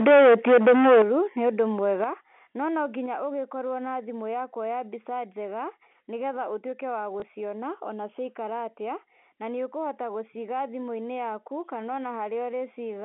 ũndũ ũyũ ti ũndũ mũũru nĩ ũndũ mwega, nononginya ũgĩkorwo na thimũ ya kuoya mbica njega, nĩgetha ũtwĩke wa gũciona ona ciaikara atĩa na nĩũkũhota gũciiga thimũ-inĩ yaku kana ona harĩa ũrĩ ciiga,